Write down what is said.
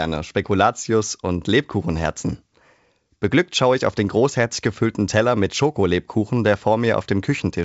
Spekulatius und Lebkuchenherzen? Beglückt schaue ich auf den großherzig gefüllten Teller mit Schokolebkuchen, der vor mir auf dem Küchentisch